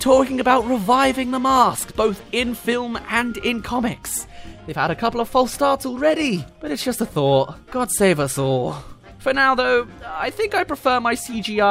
talking about reviving the mask, both in film and in comics. They've had a couple of false starts already, but it's just a thought. God save us all. For now, though, I think I prefer my CGI